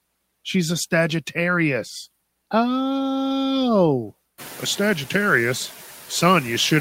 She's a Stagittarius. Oh. A Stagittarius? Son, you should